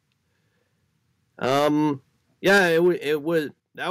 Um, yeah, it it was that was